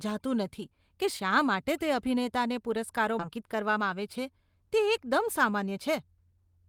સમજાતું નથી કે શા માટે તે અભિનેતાને પુરસ્કારો નામાંકિત કરવામાં આવે છે. તે એકદમ સામાન્ય છે.